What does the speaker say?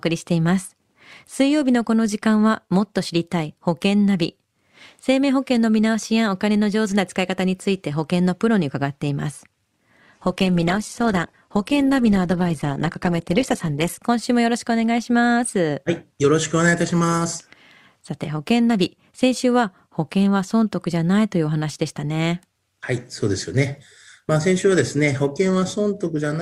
送りしています。水曜日のこの時間はもっと知りたい保険ナビ。生命保険の見直しやお金の上手な使い方について保険のプロに伺っています。保険見直し相談、保険ナビのアドバイザー中亀照久さんです。今週もよろしくお願いします。はい、よろしくお願いいたします。さて保険ナビ、先週は保険は損得じゃないというお話でしたね。はい、そうですよね。まあ、先週はですね、保険は損得じゃな